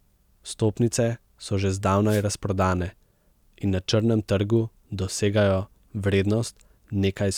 Vstopnice so že zdavnaj razprodane in na črnem trgu dosegajo vrednost nekaj